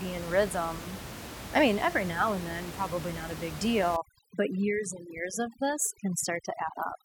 rhythm, I mean, every now and then, probably not a big deal, but years and years of this can start to add up.